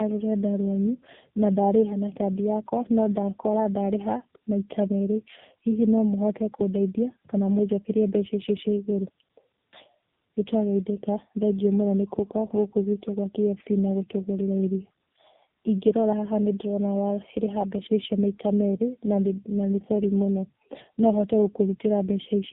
rũrenda rwanyu na ndarĩha na kandi yakwa no ndakora ndarĩha maita merĩ. Hihi no mũhote kũndeithia kana mũnjokerie mbeca icio cia igũrũ? Nĩ twageithĩka, thengiũ mũno nĩ gũka gũkũ gwitũ gwa KFC na gũtũgũrĩra irio. Ingĩrora haha nĩndĩrona warĩha mbeca icio maita merĩ na nĩ sorry mũno. Nohote gũkũrutĩra mbeca ici